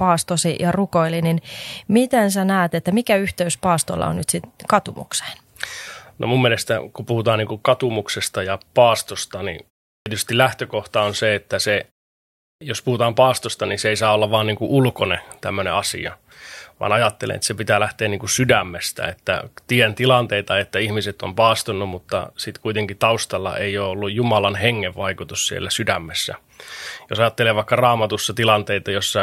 paastosi ja rukoili. Niin miten sä näet, että mikä yhteys paastolla on nyt sitten katumukseen? No mun mielestä kun puhutaan niin kuin katumuksesta ja paastosta, niin tietysti lähtökohta on se, että se, jos puhutaan paastosta, niin se ei saa olla vaan niin kuin ulkone tämmöinen asia – vaan ajattelen, että se pitää lähteä niin kuin sydämestä, että tien tilanteita, että ihmiset on paastunut, mutta sitten kuitenkin taustalla ei ole ollut Jumalan hengen vaikutus siellä sydämessä. Jos ajattelee vaikka raamatussa tilanteita, jossa